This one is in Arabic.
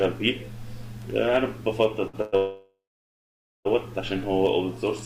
بيه آه، انا بفضل دوت عشان هو اوبن سورس